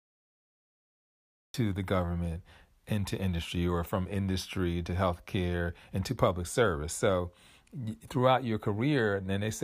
to the government into industry or from industry to healthcare into public service. So throughout your career, and then they say